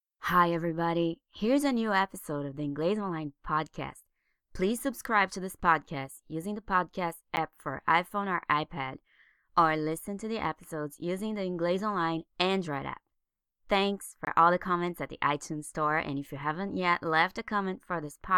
Hi, everybody. Here's a new episode of the Inglês Online podcast. Please subscribe to this podcast using the podcast app for iPhone or iPad, or listen to the episodes using the Inglês Online Android app. Thanks for all the comments at the iTunes Store, and if you haven't yet left a comment for this